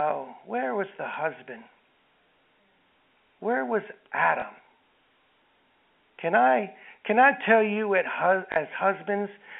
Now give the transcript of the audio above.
no, where was the husband? Where was Adam? Can I, can I tell you as husbands